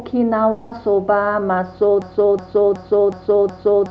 Okinawa Soba Masoor